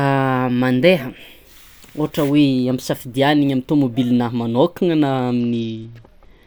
mandeha, ohatra hoe ampisafidianina amy tômôbilinah magnokany na